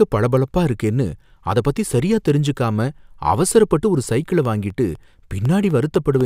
பளபளப்பா இருக்கேன்னு அத பத்தி சரியாதெரிஞ்சுக்காம அவசரப்பட்டு ஒரு சைக்கிள வாங்கிட்டு பின்னாடி வருத்தப்படுவேனோன்னு